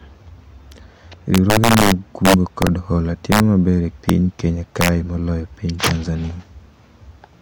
riwruoge mag kungo kod hola timo maber e piny Kenya kae moloyo piny Tanzania